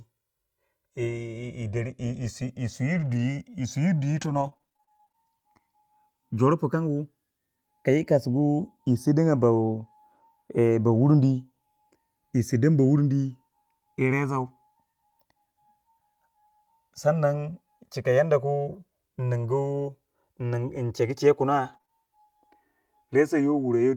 yi- yi- yi- yi- yi siri yi siruwa di yi siruwai di yi tono jor pu kangu kaiyi kasigu yi seduwei ba ba wurindi yi seduwei ba wurindi yi rezau sanan chika yan da ku inningu nchegu che wuna wura ye